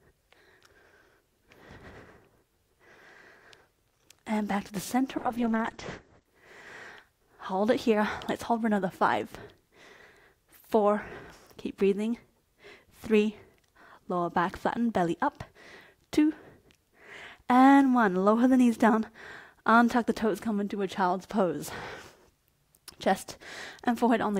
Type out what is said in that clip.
back to the center of your mat. Hold it here. Let's hold for another five, four, keep breathing, three, lower back flatten, belly up, two, and one. Lower the knees down, untuck the toes, come into a child's pose. Chest and forehead on the